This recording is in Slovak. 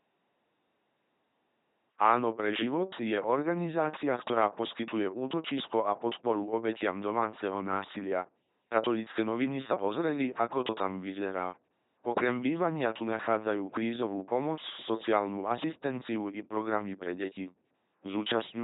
Áno pre život je organizácia, ktorá poskytuje útočisko a podporu obetiam domáceho násilia. Katolícke noviny sa pozreli, ako to tam vyzerá. Okrem bývania tu nachádzajú krízovú pomoc, sociálnu asistenciu i programy pre deti. Zúčastňujú